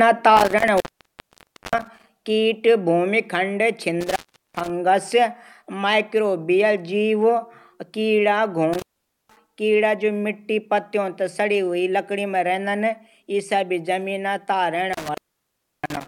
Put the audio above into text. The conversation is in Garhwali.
ताल कीट भूमीखंड। छिंदरक, फंगस। माइकोबियल जीव कीडा घैंघा। कीडा जू सड्याः लकडी मा रैंदन। ई सभी जमीन ताल रैंण